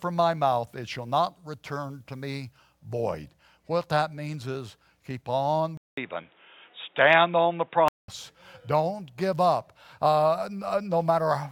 from my mouth. It shall not return to me void. What that means is keep on believing. Stand on the promise. Don't give up. Uh, uh no matter